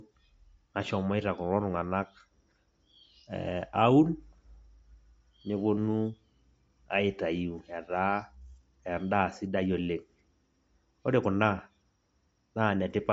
nashomoita kulo tunganak eh aaun, neponu aitayu etaa endaah sidai oleng'. Wore kuna, naa inetipat